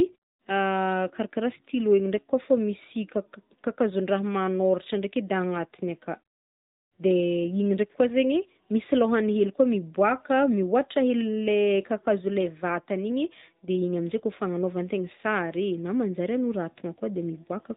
karakaraha stylo igny ndraiky kô fô misy kak- kakazondraha magnôratra ndraiky edy agnatigny aka, de igny ndraiky koe zegny misy lôhany hely koa miboaka mihoatra helin'le kakazo le vatany igny de igny aminjay kaofa fagnagnaovantegna sary e na manjary hanoratana koa de fa miboaka